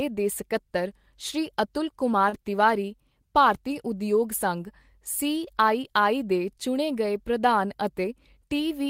ਦੇ ਸਕੱਤਰ ਸ਼੍ਰੀ ਅਤੁਲ ਕੁਮਾਰ ਤਿਵਾਰੀ, ਭਾਰਤੀ ਉਦਯੋਗ ਸੰਘ ਸੀ ਆਈ ਆਈ ਦੇ ਚੁਣੇ ਗਏ ਪ੍ਰਧਾਨ ਅਤੇ ਟੀ ਵੀ